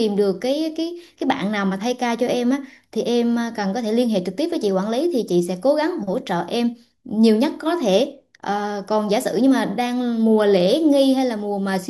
tìm được cái cái cái bạn nào mà thay ca cho em á thì em à, cần có thể liên hệ trực tiếp với chị quản lý thì chị sẽ cố gắng hỗ trợ em nhiều nhất có thể Ờ, còn giả sử như mà đang mùa lễ nghi hay là mùa mà siêu